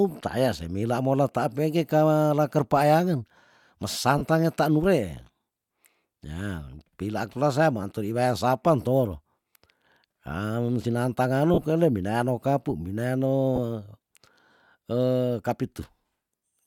taya sei mila monataap meike kama laker paayangen mesantang weta lure yah peilaan kula sa maanto iwaya sapa ntoro ah menu sinantang nganu kelei minayano kapu minayano kapitu